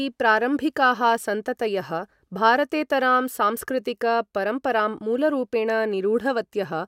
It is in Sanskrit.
प्रारम्भिकाः सन्ततयः भारतेतरां सांस्कृतिक परम्पराम् मूलरूपेण निरूढवत्यः